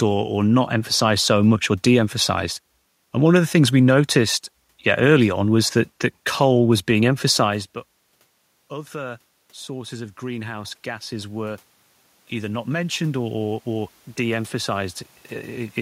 or, or not emphasized so much or de emphasized. And one of the things we noticed yeah, early on was that, that coal was being emphasized, but other sources of greenhouse gases were either not mentioned or, or, or de-emphasized uh, in,